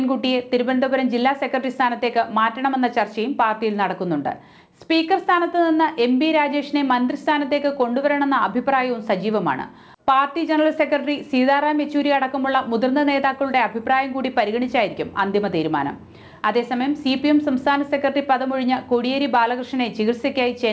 ശിവൻകുട്ടിയെ തിരുവനന്തപുരം ജില്ലാ സെക്രട്ടറി സ്ഥാനത്തേക്ക് മാറ്റണമെന്ന ചർച്ചയും പാർട്ടിയിൽ നടക്കുന്നുണ്ട് സ്പീക്കർ സ്ഥാനത്ത് നിന്ന് എം രാജേഷിനെ മന്ത്രിസ്ഥാനത്തേക്ക് കൊണ്ടുവരണമെന്ന അഭിപ്രായവും സജീവമാണ് party general secretary Sitaram Yechury അടക്കമുള്ള മുതിർന്ന നേതാക്കളുടെ അഭിപ്രായം കൂടി പരിഗണിച്ചായിരിക്കും അന്തിമ തീരുമാനം അതേസമയം സി പി എം സംസ്ഥാന സെക്രട്ടറി പദമൊഴിഞ്ഞ കോടിയേരി ബാലകൃഷ്ണനെ ചികിത്സയ്ക്കായി